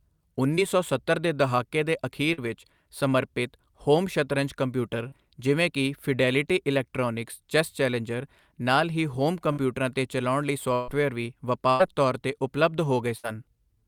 ਉੱਨੀ ਸੌ ਸੱਤਰ ਦੇ ਦਹਾਕੇ ਦੇ ਅਖੀਰ ਵਿੱਚ, ਸਮਰਪਿਤ ਹੋਮ ਸ਼ਤਰੰਜ ਕੰਪਿਊਟਰ ਜਿਵੇਂ ਕਿ ਫਿਡੇਲਿਟੀ ਇਲੈਕਟ੍ਰਾਨਿਕਸ 'ਚੈਸ ਚੈਲੇਂਜਰ, ਨਾਲ ਹੀ ਹੋਮ ਕੰਪਿਊਟਰਾਂ 'ਤੇ ਚਲਾਉਣ ਲਈ ਸੌਫਟਵੇਅਰ ਵੀ, ਵਪਾਰਕ ਤੌਰ 'ਤੇ ਉਪਲਬਧ ਹੋ ਗਏ ਸਨ।